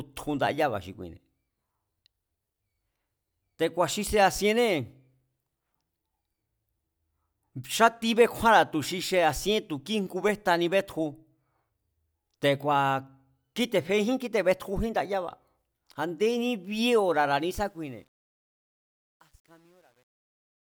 tutju ndayába̱ xi kuine̱, te̱ku̱a̱ sea̱ sienée̱ xátí békjúanra̱ tu̱ xi sea̱ síén tu̱ kíngubéjtani betju, te̱ku̱a̱ kíte̱ fejín kíte̱ betjujín ndayába̱, a̱ndení bíé ora̱ra̱ nísákuine̱, askan mi óra̱ betju,